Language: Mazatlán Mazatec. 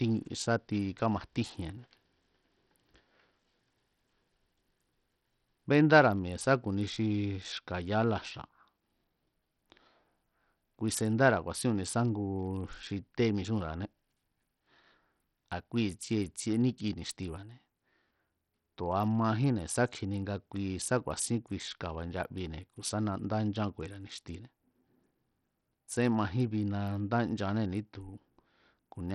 sá amajtíjienne̱ béndára̱ mi̱e̱ sá ku̱ni xi xka̱ ya álaxa̱ kui sendára̱ ku̱a̱sí ku̱nisa ngu xi té mixúnra̱ané a̱ kui i̱tsie i̱tsie níki ni̱xtiba̱ne̱, tu̱a majínne̱ sá kjini nga kui sá ku̱a̱sín kui xka̱ba̱ nchabine̱ ku̱sá nandá nchan ku̱e̱ra̱ ni̱xtine̱ tsén majín bi nandá nchannée̱, ni̱ítu̱ ku̱nia